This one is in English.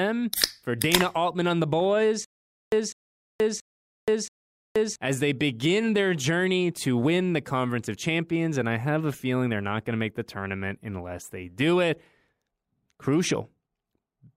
them, for Dana Altman on the boys, as they begin their journey to win the Conference of Champions. And I have a feeling they're not going to make the tournament unless they do it. Crucial.